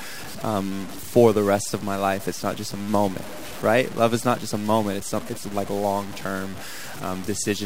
um, for the rest of my life? It's not just a moment right? Love is not just a moment, it's, some, it's like long term um, decision